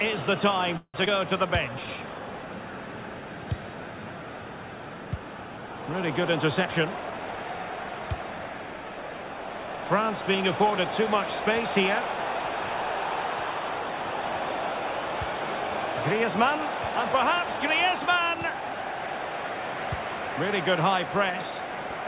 is the time to go to the bench. Really good interception. France being afforded too much space here. Griezmann, and perhaps Griezmann! Really good high press